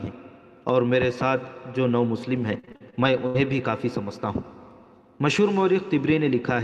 हैं और मेरे साथ जो नौ मुस्लिम हैं मैं उन्हें भी काफ़ी समझता हूँ मशहूर मौरख तिबरी ने लिखा